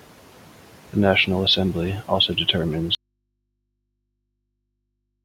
The National Assembly also determines